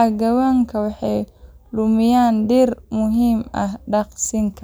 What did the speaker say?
xayawaanka waxay lumiyaan dhir muhiim u ah daaqsinka.